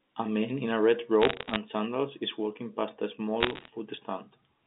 A man in a red robe and sandals is walking past a small food stand.